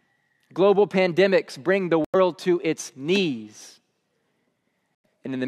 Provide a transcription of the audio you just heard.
Global pandemics bring the world to its knees. And in the